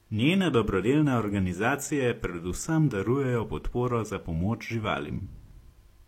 Njene dobrodelne organizacije predvsem darujejo podporo za pomoč živalim.